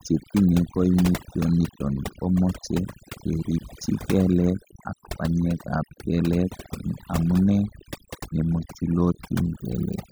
chetinye koimutioniton komoche keripchi kelek ak panyekab kelek en amune nemochulotin kelek.